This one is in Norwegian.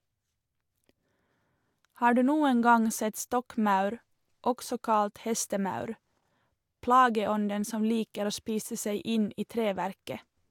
Har du noen gang sett stokkmaur, også kalt hestemaur, plageånden som liker å spise seg inn i treverket?